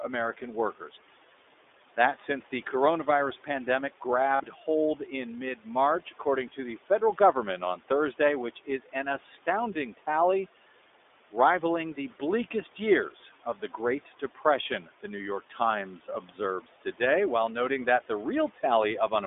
American workers. That since the coronavirus pandemic grabbed hold in mid March, according to the federal government on Thursday, which is an astounding tally, rivaling the bleakest years of the Great Depression, the New York Times observes today, while noting that the real tally of